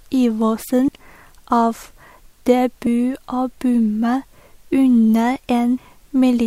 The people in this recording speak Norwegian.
utgivelsen av debutalbumet, under en